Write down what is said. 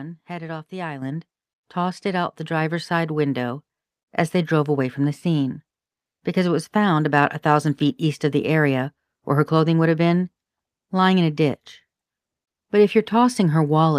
headed off the island, tossed it out the driver's side window, as they drove away from the scene. Because it was found about a thousand feet east of the area where her clothing would have been, lying in a ditch. But if you're tossing her wallet,